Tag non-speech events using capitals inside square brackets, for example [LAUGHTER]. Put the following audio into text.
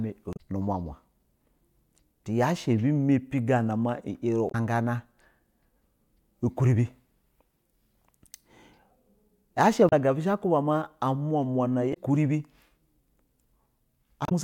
ni [NOISE] nwamwa tiyashi ɛbi mepe gana ma yari wutagana ukuribi [NOISE] [UNINTELLIGIBLE] yashi ame